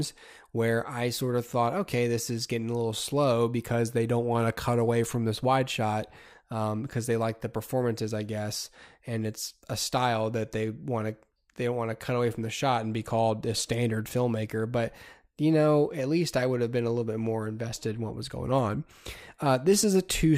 where I sort of thought, okay, this is getting a little slow because they don't want to cut away from this wide shot um, because they like the performances, I guess, and it's a style that they want to they don't want to cut away from the shot and be called a standard filmmaker. But you know, at least I would have been a little bit more invested in what was going on. Uh, this is a two